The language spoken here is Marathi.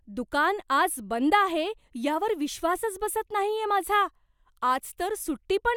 दुकान आज बंद आहे यावर विश्वासच बसत नाहीये माझा! आज तर सुट्टी पण